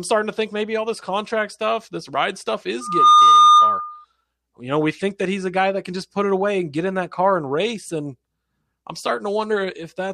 starting to think maybe all this contract stuff, this ride stuff is getting to him in the car. You know, we think that he's a guy that can just put it away and get in that car and race. And I'm starting to wonder if